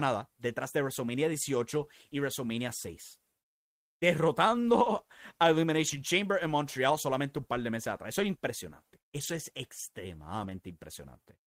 Canadá, detrás de WrestleMania 18 y WrestleMania 6 derrotando a Elimination Chamber en Montreal solamente un par de meses atrás. Eso es impresionante. Eso es extremadamente impresionante.